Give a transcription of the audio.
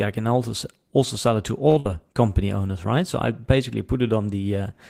I can also also sell it to other company owners, right? So I basically put it on the uh,